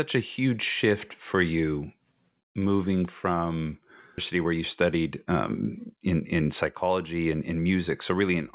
such a huge shift for you moving from university where you studied um, in in psychology and in music, so really in